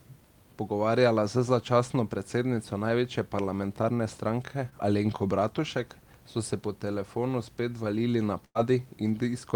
pogovarjala z začasno predsednico največje parlamentarne stranke Alenko Bratušek, so se po telefonu spet valili napadi in